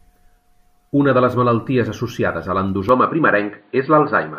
Una de les malalties associades a l'endosoma primerenc és l'Alzheimer.